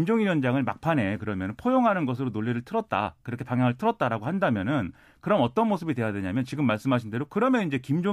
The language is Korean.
김종인 위원장을 막판에 그러면 포용하는 것으로 논리를 틀었다. 그렇게 방향을 틀었다라고 한다면은 그럼 어떤 모습이 돼야 되냐면 지금 말씀하신 대로 그러면 이제 김종인